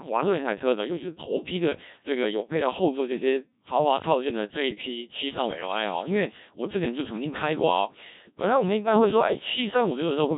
划算一台车子，尤其是头批的这个有配到后座这些豪华套件的这一批七三五 L I 哦，因为我之前就曾经开过啊。本来我们一般会说，哎，七三五这个车会不